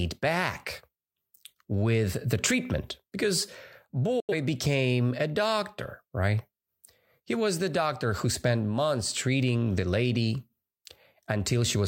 back with the treatment because boy became a doctor, right? He was the doctor who spent months treating the lady until she was